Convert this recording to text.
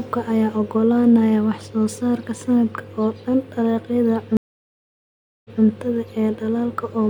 ayaa ogolaanaya wax soo saarka sanadka oo dhan dalagyada cuntada ee dalalka